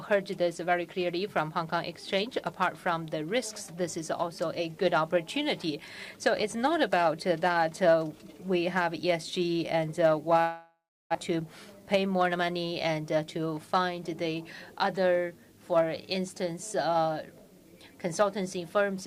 heard this very clearly from Hong Kong Exchange. Apart from the risks, this is also a good opportunity. So it's not about that uh, we have ESG and uh, why to pay more money and uh, to find the other, for instance, uh, consultancy firms